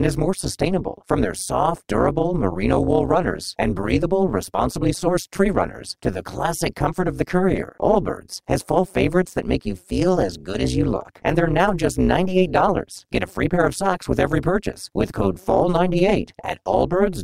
is more sustainable. From their soft, durable merino wool runners and breathable, responsibly sourced tree runners to the classic comfort of the courier, Allbirds has fall favorites that make you feel as good as you look. And they're now just $98. Get a free pair of socks with every purchase with code FALL98 at